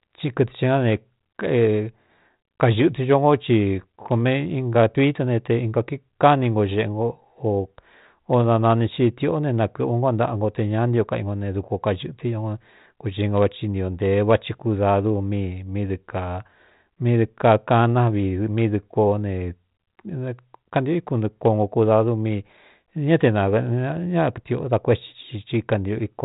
tí kɨtɨ xīngá ne kaxɨ̄ꞌtɨ conkó ci kome ingatuí to ne te inka ki kán ni ngo xeꞌe noo o nanani xitiꞌó ne nakɨ̄ꞌvu óngo ntaꞌa ngo te ña nti o kaꞌ i ngo ne dukua kaxɨ̄ꞌtɨ ñ kuiinga váꞌchi ntiō ntēe váthi kúdaa dú míi mí dɨ míi dɨɨ kakan návi dɨ mí dɨ kuo nekantio í kunɨkuo nko kuda dúmíi ñá te nañatiꞌó da kuéti í kantio iko